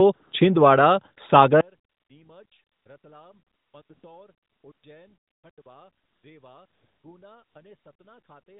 છિંદવાડા, સાગર, નીમચ, રતલામ, મંદસૌર, ઉજ્જૈન, ખંડવા, રેવા, ગુના અને સતના ખાતે